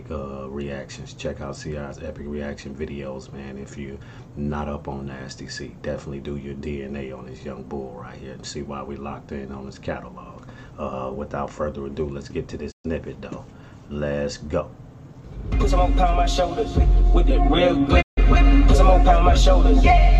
uh, reactions. Check out CI's epic reaction videos, man. If you're not up on Nasty C, definitely do your DNA on this young bull right here and see why we locked in on this catalog. Uh, without further ado, let's get to this snippet though. Let's go. Put some more pound on my shoulders. We did real good. Put some more pound on my shoulders. Whipping